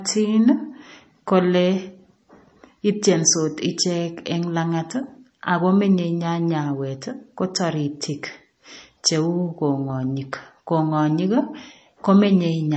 noyotin kole itiensot ichek eng langat ago menye nyanyawet ko taritik cheu kongonyik, kongonyik komenyei